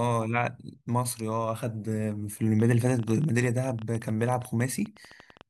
اه لا مصري اه أخد في الأولمبياد اللي فاتت ميدالية ذهب كان بيلعب خماسي